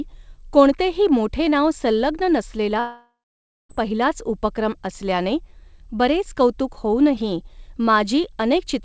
कोणतेही मोठे नाव संलग्न नसलेला पहिलाच उपक्रम असल्याने, बरेच कौतुक होऊनही, माज़ी अनेक